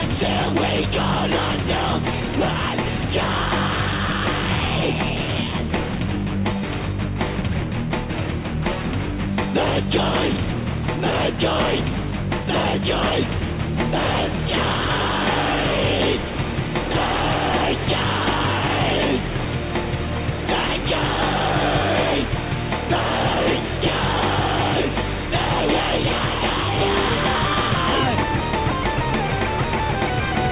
And still we call ourselves mankind Mankind, mankind, mankind, mankind, mankind. die!